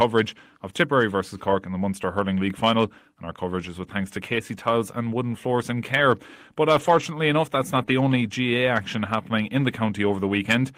coverage of Tipperary versus Cork in the Munster Hurling League final. And our coverage is with thanks to Casey Tiles and Wooden Floors in Cahir. But uh, fortunately enough, that's not the only GA action happening in the county over the weekend.